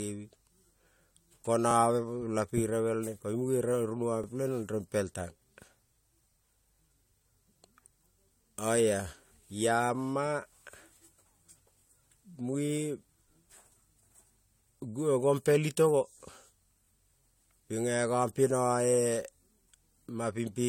ko no be la perebel neng koing mune runuon i rempel tang oi. Yama mune gompel itogo ping nopieno e ping pe